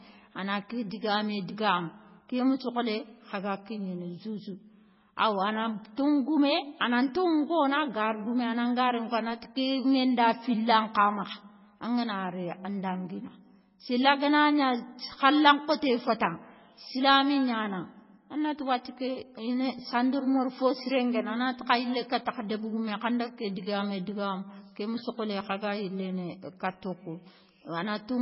ana ké digamé digamou, kémi sokholé khaga kignéné joujou. Awa ana tounŋougoumé, ana ntonŋou kona, gare goumé ana ngaré nko, anati kémé nda fila nkha makha, angana ri an danguina, séla ganagna khala nkhoté fétanŋa, silami gnananŋa, anati wathia ké, ini sandarmori fo siré nguéni anati kha yilé kata kha débégoumé khan ndaga ké digamé digamou, kémissokholé khaga yiléné kato kouy, ana tonŋou